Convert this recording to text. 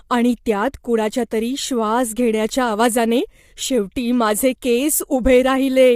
आणि त्यात कुणाच्यातरी श्वास घेण्याच्या आवाजाने शेवटी माझे केस उभे राहिले.